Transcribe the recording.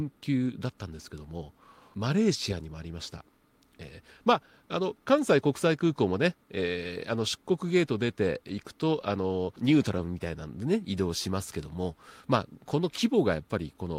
運休だったんですけどもマレーシアにもありましたえー、まあ、あの関西国際空港もね、えー、あの出国ゲート出ていくとあのニュートラムみたいなんでね移動しますけども、まあ、この規模がやっぱりこ